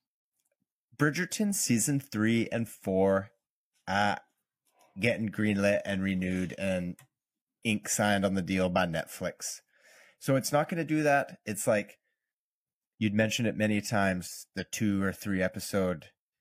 Bridgerton season three and four. Uh, getting greenlit and renewed and ink signed on the deal by Netflix. So it's not going to do that. It's like you'd mentioned it many times the two or three episode